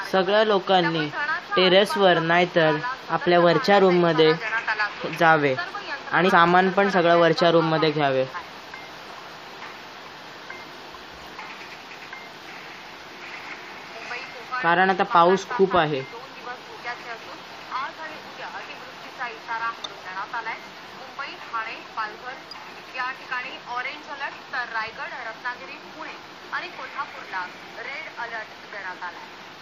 सगळ्या लोकांनी टेरेसवर नाहीतर आपल्या वरच्या रूममध्ये जावे आणि सामान पण सगळं वरच्या रूममध्ये घ्यावे कारण आता पाऊस खूप आहे पावसाचा इशारा खात्याकडून देण्यात आलाय मुंबई ठाणे पालघर सिंधुदुर्ग या ठिकाणी ऑरेंज अलर्ट तर रायगड रत्नागिरी पुणे आणि कोल्हापूरला रेड अलर्ट देण्यात आलाय